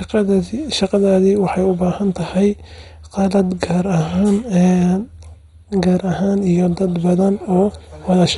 Shaqadani waxay u baahan tahay qalab gaar ah iyo dad badan oo wada